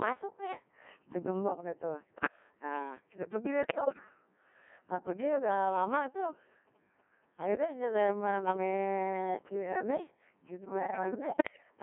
masuk kite gembok dah tuh nah kite pegi deh tuh, nah pegi udah lama tuh akhirnye kite